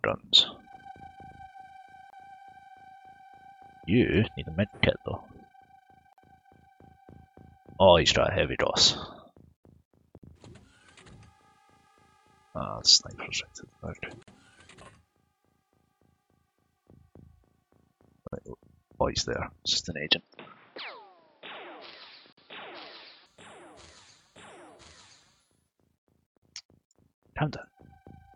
guns. You need a med kit though. Oh, he's got a heavy dose. Ah, oh, sniper's right to the back. Oh, he's there. It's just an agent. Calm down.